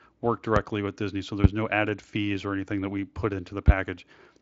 work directly with Disney, so there's no added fees or anything that we put into the package.